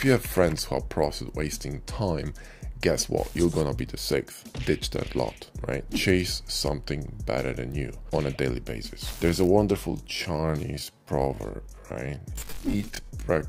you have friends who are pros at wasting time, guess what? You're gonna be the sixth. Ditch that lot, right? Chase something better than you on a daily basis. There's a wonderful Chinese proverb, right? Eat